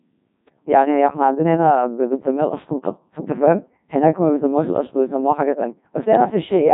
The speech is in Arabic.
يعني هي احنا عندنا هنا ب- بنسميها الاشطوطه انت فاهم هناك ما بيسموهاش القشطه بيسموها حاجه تانية بس هي نفس الشيء